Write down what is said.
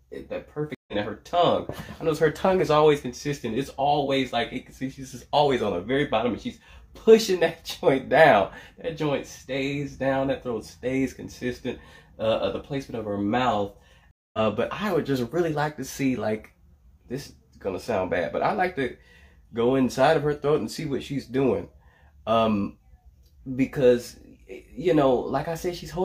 that perfect and her tongue. I know her tongue is always consistent. It's always like it, she's just always on the very bottom, and she's pushing that joint down. That joint stays down. That throat stays consistent. Uh, uh, the placement of her mouth. Uh, but I would just really like to see like this gonna sound bad, but I like to go inside of her throat and see what she's doing, um, because you know, like I said, she's holding